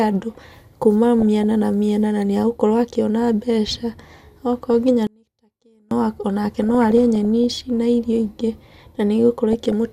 andũ kuuma mĩena na mĩena na nĩ egũkorwo akĩona mbeca. Okorwo nginya nĩ kĩndũ ta kĩ, onake no arĩe nyeni ici na irio ingĩ na nĩ igũkorwo ikĩmũteithia